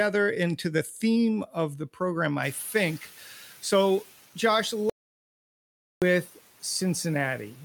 together into the theme of the program, I think. So, Josh, let's with Cincinnati.